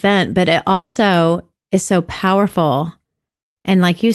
event, but it also is so powerful. And like you